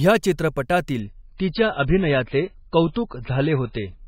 ह्या चित्रपटातील तिच्या अभिनयाचे कौतुक झाले होते.